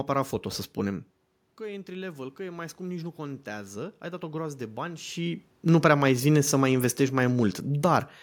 aparat foto, să spunem. Că e entry level, că e mai scump, nici nu contează, ai dat o groază de bani și nu prea mai zine să mai investești mai mult. Dar